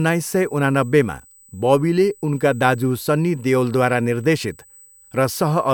उन्नाइस सय उनानब्बेमा, बबीले उनका दाजु सन्नी देओलद्वारा निर्देशित र सहअभिनय